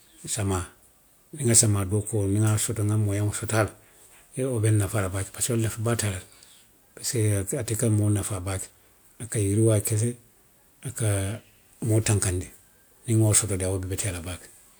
Samaa, niŋ nŋa samaa dookuo soto, niŋ nŋa moweŋo soto a la, he, wo be nnafaa la le baake parisiko nlafi baata a la le. Parisiko a te ka moo nafaa baake le. A ka yiriwaa ke le, a ka moo tankandi. Niŋ nŋa a soto de a be beteyaa la baake.